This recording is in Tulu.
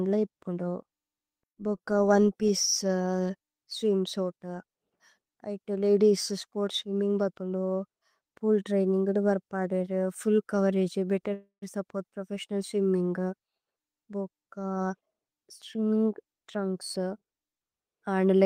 ല ഇപ്പോന്ദോ വുക്ക ഓനേ പിഏചേ। സ്വിമ്സുഇത് ഇഥേ ലദിഏസ് സ്പോര്ത്സ് സ്വിമ്മിന്ഗ് ബപ്പോന്ദോ। പൂല് ത്രൈനിന്ഗ് ഫുല്ല് ചോവേരഗേ better support. Professional swimming വുക്ക swimming. Trunks ഹന്ദ്ലേ